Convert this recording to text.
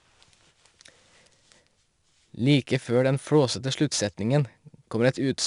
Like før den flåsete sluttsetningen, kommer et utsagn